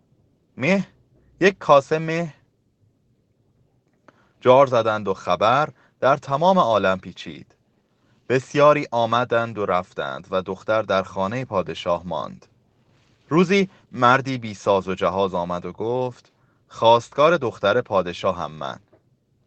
مه یک کاسه مه جار زدند و خبر در تمام عالم پیچید بسیاری آمدند و رفتند و دختر در خانه پادشاه ماند روزی مردی بی ساز و جهاز آمد و گفت خواستگار دختر پادشاه هم من